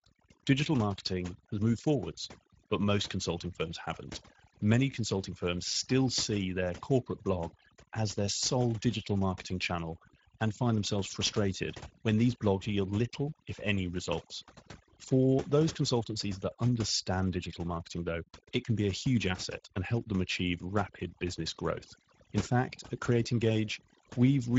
Digital marketing has moved forwards, but most consulting firms haven't. Many consulting firms still see their corporate blog as their sole digital marketing channel and find themselves frustrated when these blogs yield little, if any, results. For those consultancies that understand digital marketing, though, it can be a huge asset and help them achieve rapid business growth. In fact, at Create Engage, we've